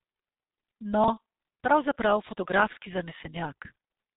No, pravzaprav fotografski zanesenjak.